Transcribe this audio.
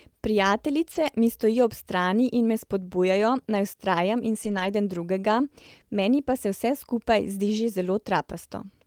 Prijateljice mi stojijo ob strani in me spodbujajo, naj vztrajam in si najdem drugega, meni pa se vse skupaj zdi že zelo trapasto.